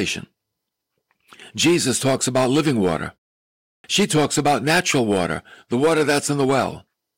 Jesus talks about living water. She talks about natural water, the water that's in the well.